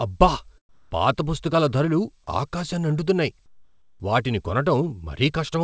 అబ్బా! పాత పుస్తకాల ధరలు ఆకాశాన్నంటుతున్నాయి. వాటిని కొనటం మరీ కష్టమవుతోంది.